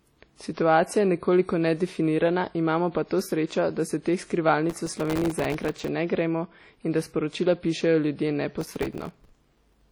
Situacija je nekoliko nedefinirana, imamo pa to srečo, da se teh skrivalnic v Sloveniji zaenkrat še ne gremo in da sporočila pišejo ljudje neposredno.